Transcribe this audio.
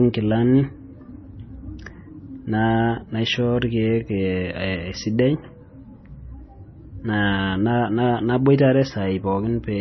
nkilani naisho irkeek esidai naboitare isaai pookin pee